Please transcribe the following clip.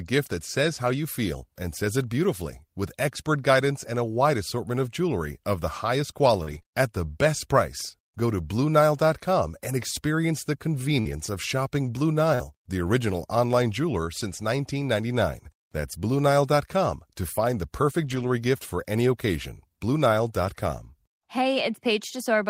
gift that says how you feel and says it beautifully with expert guidance and a wide assortment of jewelry of the highest quality at the best price. Go to BlueNile.com and experience the convenience of shopping Blue Nile, the original online jeweler since 1999. That's BlueNile.com to find the perfect jewelry gift for any occasion. BlueNile.com. Hey, it's Paige DeSorbo